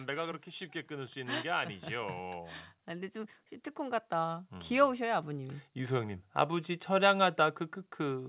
담배가 그렇게 쉽게 끊을 수 있는 게 아니죠. 아, 근데 좀 시트콤 같다. 음. 귀여우셔요 아버님이. 이소영님 아버지 처량하다 크크크.